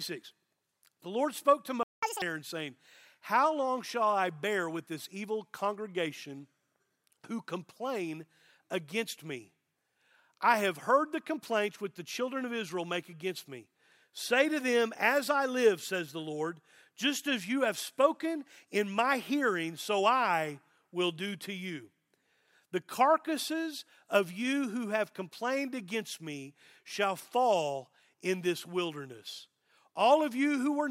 26. The Lord spoke to Moses and Aaron, saying, How long shall I bear with this evil congregation who complain against me? I have heard the complaints which the children of Israel make against me. Say to them, As I live, says the Lord, just as you have spoken in my hearing, so I will do to you. The carcasses of you who have complained against me shall fall in this wilderness. All of you who were